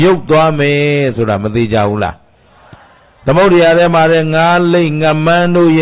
ြုပ်သွားမယ်ဆိုတာမသေးကြဘူးလားသမုဒ္ဒရာထဲမှာလည်းငါးလိတ်ငမန်းတို့ရ